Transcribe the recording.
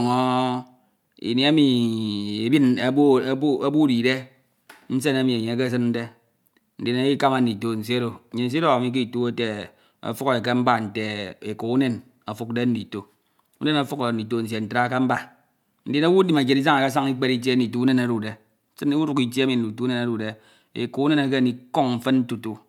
odiono ini emi emi- i- i- i ebu- u- eburide nsen emi enye ekeside ndin ekama ndito asie oro nnyin isidoho ke iko itu ete ofuk e kemba ute eka unem ofukde ndito. umen ofuk ndito nsie ntra ke mba. ndin owu ndimekied isanakesana ikpere itie unen odude uduk itie emi ndito unen odude. eka unen ekeme ndi kon fin tutu.